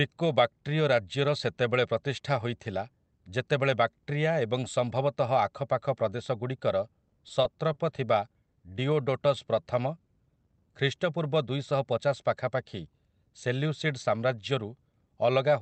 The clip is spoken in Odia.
ଗ୍ରୀକୋ ବାକ୍ଟ୍ରୀୟ ରାଜ୍ୟର ସେତେବେଳେ ପ୍ରତିଷ୍ଠା ହୋଇଥିଲା ଯେତେବେଳେ ବାକ୍ଟ୍ରୀଆ ଏବଂ ସମ୍ଭବତଃ ଆଖପାଖ ପ୍ରଦେଶଗୁଡ଼ିକର ସତ୍ରପ ଥିବା ଡିୟୋଡୋଟସ୍ ପ୍ରଥମ, ଖ୍ରୀଷ୍ଟପୂର୍ବ ଦୁଇଶହପଚାଶ ପାଖାପାଖି ସେଲ୍ୟୁସିଡ୍ ସାମ୍ରାଜ୍ୟରୁ ଅଲଗା